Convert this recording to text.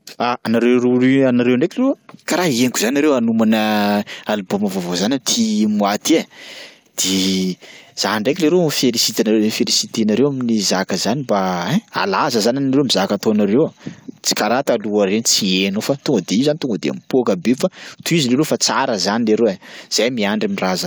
Ah, anareo roa ri- anareo ndraiky loha karaha henoko zany nareo hanomana album vaovao zany am'ty mois ty ai, de za ndraiky leroa mi-felicite anare- feliciter nareo amin'ny zaka zany mba ein halaza zany anareo am'zaka ataonareo io, tsy karaha taloha reny tsy heno fa tonga de io zany tonga de mipoaka be fa tohizo leroa fa tsara zany leroa ai, zahay miandry am'raha